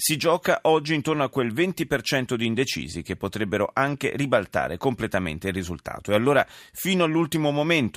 si gioca oggi intorno a quel 20% di indecisi che potrebbero anche ribaltare completamente il risultato. E allora, fino all'ultimo momento,